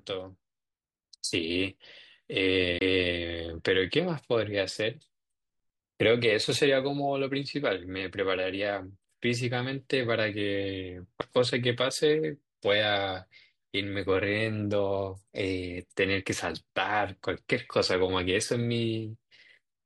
Sí. Eh, pero ¿qué más podría hacer? Creo que eso sería como lo principal. Me prepararía físicamente para que cosa que pase pueda irme corriendo, eh, tener que saltar, cualquier cosa, como que eso es mi,